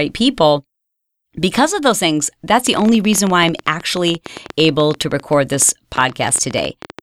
right people. Because of those things, that's the only reason why I'm actually able to record this podcast today.